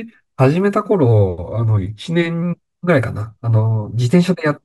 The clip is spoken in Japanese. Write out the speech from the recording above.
始めた頃、あの、1年ぐらいかな。あの、自転車でやっ